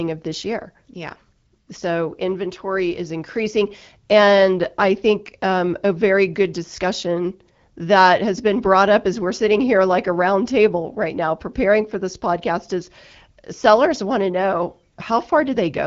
of this year. Yeah. So inventory is increasing. And I think um, a very good discussion that has been brought up as we're sitting here like a round table right now preparing for this podcast is sellers want to know how far do they go